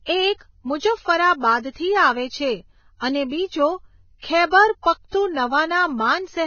એક મુજ્જફરાબાદથી આવે છે અને બીજો ખૈબર પખ્તુનવાના માનસેહરા